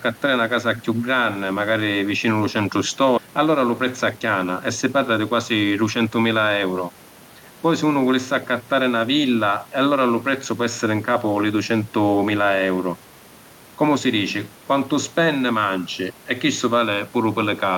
accattari na casa chiù granni, macari vicinu lu centru storicu, allura lu prezzu acchiana e si parra di quasi duicentumila euru. Poi si unu vulissi accattari na villa, e allura lu prezzu po’ esseri ‘ncapu li duicentumila euru. Comu si dici, quantu spenni manci. E chistu vali puru pi li casi.